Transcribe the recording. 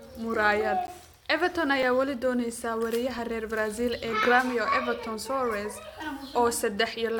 (Murayaad) Everton ayaa wali dooneysa weeraryahanka reer Brazil ee Gremio Everton Soares, oo sedex iyo